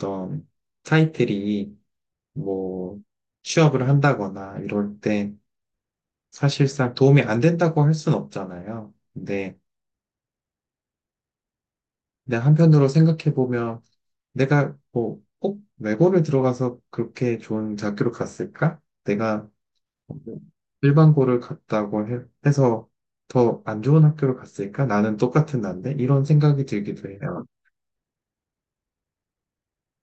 어떤 타이틀이 뭐 취업을 한다거나 이럴 때 사실상 도움이 안 된다고 할 순 없잖아요. 근데, 근데 한편으로 생각해 보면 내가 뭐 꼭 외고를 들어가서 그렇게 좋은 대학교로 갔을까? 내가 일반고를 갔다고 해, 해서 더 안 좋은 학교를 갔을까? 나는 똑같은 난데? 이런 생각이 들기도 해요.